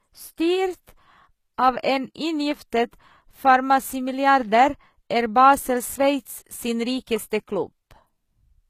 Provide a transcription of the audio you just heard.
Styrt av en inngiftet farmasimilliardær er Basel Sveits sin rikeste klubb.